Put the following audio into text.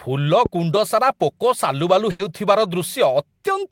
ଫୁଲ କୁଣ୍ଡ ସାରା ପୋକ ସାଲୁବାଲୁ ହେଉଥିବାର ଦୃଶ୍ୟ ଅତ୍ୟନ୍ତ